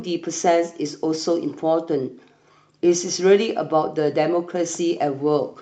the process is also important is is really about the democracy at work